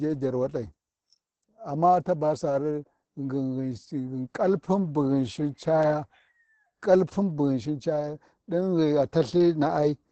jarwalthai, amma taba sarri ngin ghi kalpun bu Ghinshin caya, kalpun bu Ghinsin caya, ɗin ghi a talthi na'ai,